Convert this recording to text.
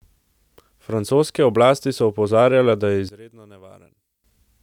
Francoske oblasti so opozarjale, da je izredno nevaren.